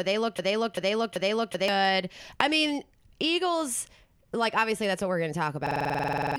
good. I mean, Eagles, like obviously that's what we're going to talk about.